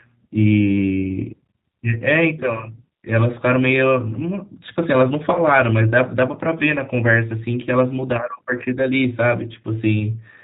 E. É, então. Elas ficaram meio. não- Tipo assim, elas não falaram, mas dava, dava pra ver na conversa, assim, que elas mudaram a partir dali, sabe? Tipo assim,